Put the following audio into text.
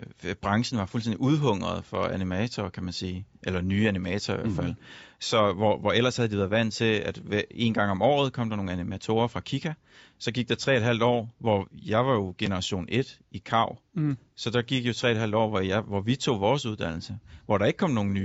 branchen var fuldstændig udhungret for animator, kan man sige eller nye animatorer i hvert fald. Mm. Så hvor, hvor ellers havde de været vant til, at en gang om året kom der nogle animatorer fra Kika, så gik der 3,5 år, hvor jeg var jo generation 1 i Kav, mm. så der gik jo 3,5 år, hvor, jeg, hvor vi tog vores uddannelse, hvor der ikke kom nogen nye